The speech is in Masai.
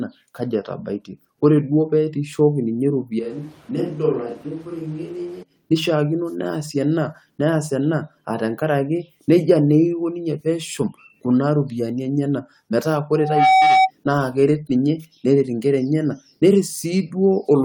kaji etabakitia, ore duo peaku ishoki ninye ropiyani nedol ajo engeno enye kishaakino peasie ena neas ena a tenkaraki nejia naa ikununye peisho kuna ropiyiani enyenak metaa ore taisere neret nkera enyenak neret sii duo